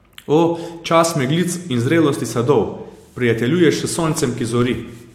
O, čas meglic in zrelosti sadov, prijateljuješ s soncem, ki zori.